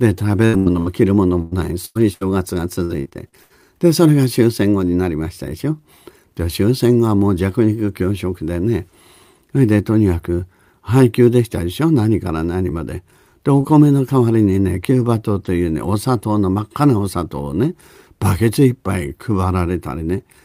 で食べるものも着るものもないそういう正月が続いてでそれが終戦後になりましたでしょ。で終戦後はもう弱肉強食でねそれでとにかく配給でしたでしょ何から何まで。でお米の代わりにねキューバ糖というねお砂糖の真っ赤なお砂糖をねバケツいっぱい配られたりね